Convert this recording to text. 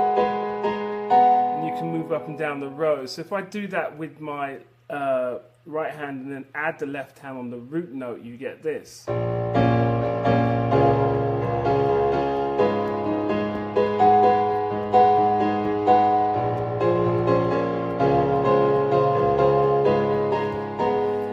can move up and down the row. So if I do that with my uh, right hand and then add the left hand on the root note, you get this.